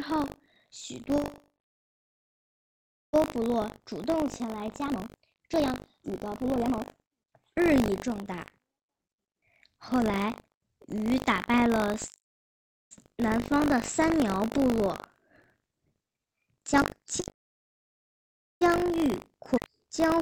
后。许多部落主动前来加盟，这样禹的部落联盟日益壮大。后来，禹打败了南方的三苗部落，将疆域扩江